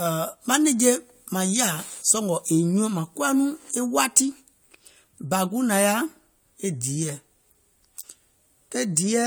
Maŋ nɛ̀ŋje maŋ yaȧ sɔ̀ngɔ̀ è nyuɔŋ è kuwa nɔŋ e wati, bȧ guùŋ nȧŋ yaà e diiɛ̀, ke diiɛ̀,